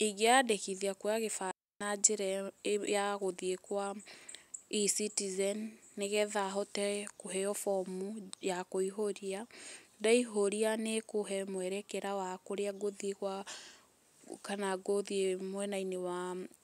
Ingĩ yandĩkithia kuoya gĩbandĩ na njira ya E-citizen, nĩ getha hote kũheo bomu ya kũihũria. Ndaihũria nĩ ikũhe mwerekera wa kũrĩa ngũthiĩ gwa kana ngũthiĩ mwena-inĩ wa